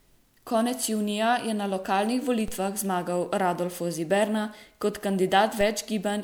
Konec junija je na lokalnih volitvah zmagal Rodolfo Ziberna kot kandidat več gibanj